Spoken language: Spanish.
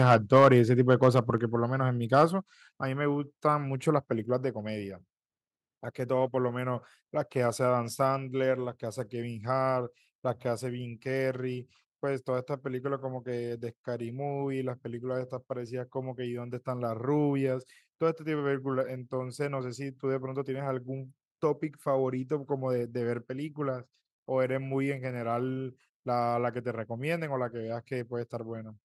a actores y ese tipo de cosas, porque por lo menos en mi caso, a mí me gustan mucho las películas de comedia. Más que todo, por lo menos, las que hace Adam Sandler, las que hace Kevin Hart, las que hace Vin Kerry, pues todas estas películas como que de Scary Movie, las películas estas parecidas como que ¿Y dónde están las rubias? Todo este tipo de películas. Entonces, no sé si tú de pronto tienes algún topic favorito como de, de ver películas o eres muy en general la, la que te recomienden o la que veas que puede estar buena.